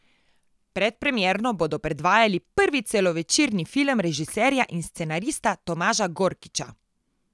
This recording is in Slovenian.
Predpremierno bodo predvajali prvi celovečerni film režiserja in scenarista Tomaža Gorkiča.